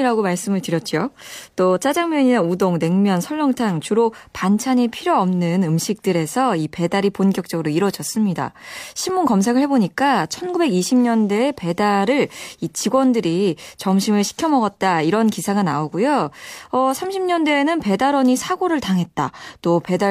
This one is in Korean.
말씀을 드렸죠. 또 짜장면이나 우동, 냉면, 설렁탕 주로 반찬이 필요 없는 음식들에서 이 배달이 본격적으로 이루어졌습니다. 신문 검색을 해보니까 1920년대 배달을 이 직원들이 점심을 시켜 먹었다 이런 기사가 나오고요. 어, 30년대에는 배달원이 사고를 당했다. 또 배달